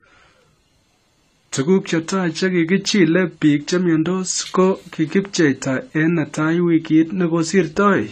Tuguk chetai chekichilee piik chemnyandos ko kikipcheitaa eng netai wikiit nekosirtoi